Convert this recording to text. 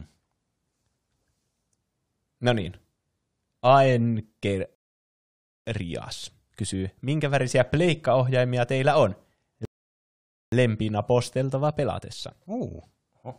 No niin. Aenkerias kysyy, minkä värisiä pleikkaohjaimia teillä on? Lempina posteltava pelatessa. Uh,